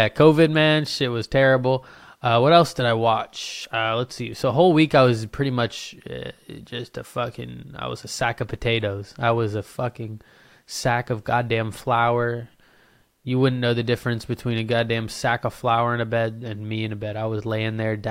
COVID, man, shit was terrible. Uh, what else did I watch? Uh, let's see. So whole week I was pretty much uh, just a fucking. I was a sack of potatoes. I was a fucking sack of goddamn flour. You wouldn't know the difference between a goddamn sack of flour in a bed and me in a bed. I was laying there